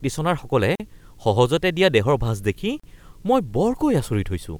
প্ৰেক্টিশ্যনাৰসকলে সহজতে দিয়া দেহৰ ভাঁজ দেখি মই বৰকৈ আচৰিত হৈছোঁ!